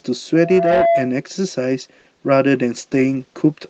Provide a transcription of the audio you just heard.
to sweat it out and exercise rather than staying cooped